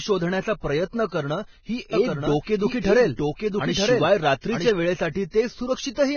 शोधण्याचा प्रयत्न करणं ही एक डोकेदुखी ठरेल आणि शिवाय रात्रीच्या वेळेसाठी ते सुरक्षितही